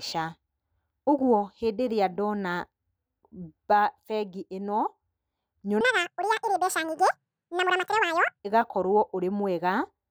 Ũguo hĩndĩ ĩrĩa ndona bengi ĩno, nyonaga ũrĩa ĩrĩmbeca nyingĩ na mũramatĩre wayo ũgakorwo ũrĩ mwega